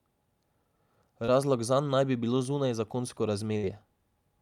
Razlog zanj naj bi bilo zunajzakonsko razmerje.